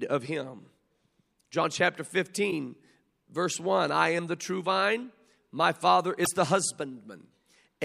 of him. John chapter 15, verse 1 I am the true vine, my Father is the husbandman.